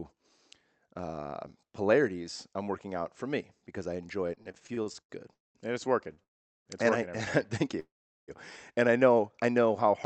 uh, polarities I'm working out for me because I enjoy it and it feels good. And it's working. It's and working. I, thank you. And I know I know how hard to push and when to push.